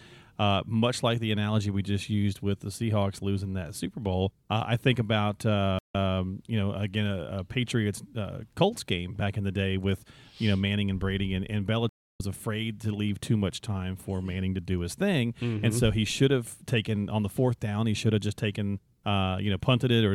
Uh, much like the analogy we just used with the Seahawks losing that Super Bowl, uh, I think about um, you know again a, a Patriots uh, Colts game back in the day with you know Manning and Brady and, and Belichick was afraid to leave too much time for Manning to do his thing, mm-hmm. and so he should have taken on the fourth down. He should have just taken uh, you know, punted it, or